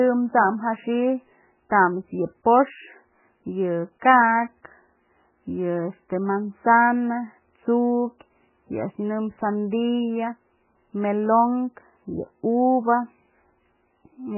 tëm sam ja xi'i tamës yë pox, yë ka'ak, yë este manzana, tsu'ukyë, yë a'ax nyënëmbyë sandia, melon, yë uva,